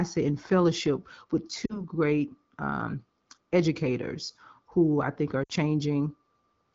say, in fellowship with two great um, educators who I think are changing